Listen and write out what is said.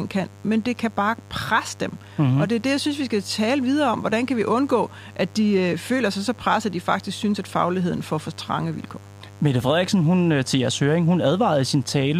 kant, men det kan bare presse dem. Mm-hmm. Og det er det, jeg synes, vi skal tale videre om. Hvordan kan vi undgå, at de øh, føler sig så presset, at de faktisk synes, at fagligheden får for trange vilkår? Mette Frederiksen, hun øh, til jeres høring, hun advarede i sin tale